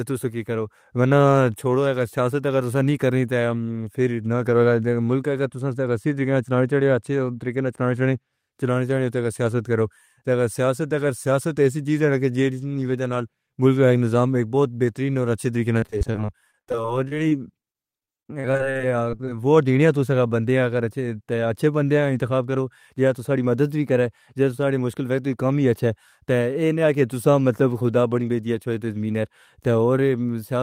تو سا کی کرو ورنہ چھوڑو۔ اگر تساں سیاست نہیں کرنی تے پھر نہ کرو گا۔ ملک نوں سچے تے اچھے طریقے نال چلاؤ، تے جے سیاست کرو تے اوہ ایسی ہووے کہ جیتن دے نال نال ملک دا نظام وی بہترین تے چنگے طریقے نال چل سکے۔ ووٹ جیتݨ دے لئی چنگے بندے چنو، جے تہاݙی مدد کرن تے مشکل وقت وچ کم آؤن۔ ایہ نہ ہووے کہ جیتے ہی خدا بݨ جاؤ تے سیاست